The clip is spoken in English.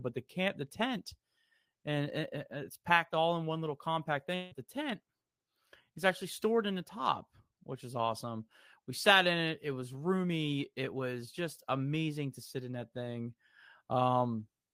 But the camp, the tent, and it, it's packed all in one little compact thing. the tent is actually stored in the top, which is awesome. We sat in it. It was roomy. It was just amazing to sit in that thing. Um,